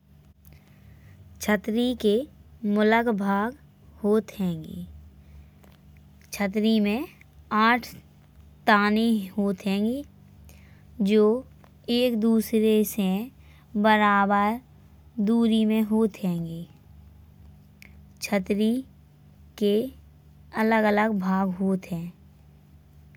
छतरी के मुलाक भाग होत हैंगे। छतरी में आठ ताने होत हैंगे जो एक दूसरे से बराबर दूरी में होत हैंगे। छतरी के अलग अलग भाग होत हैं।